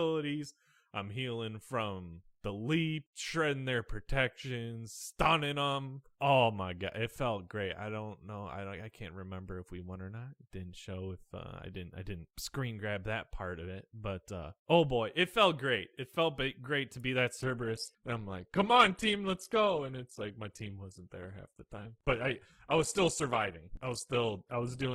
abilities, I'm healing from the leap, shredding their protections, stunning them. Oh my god, it felt great. I don't know, I don't, I can't remember if we won or not. It didn't show if uh, I didn't I didn't screen grab that part of it, but uh, oh boy, it felt great. It felt great to be that Cerberus, and I'm like, come on, team, let's go. And it's like my team wasn't there half the time, but I I was still surviving. I was still I was